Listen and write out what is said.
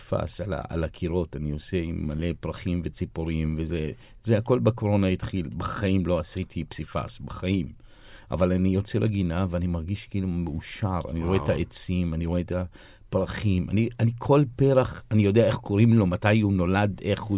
פסיפס על, על הקירות, אני עושה עם מלא פרחים וציפורים וזה, זה הכל בקורונה התחיל, בחיים לא עשיתי פסיפס, בחיים. אבל אני יוצא לגינה ואני מרגיש כאילו מאושר, אני וואו. רואה את העצים, אני רואה את הפרחים, אני, אני כל פרח, אני יודע איך קוראים לו, מתי הוא נולד, איך הוא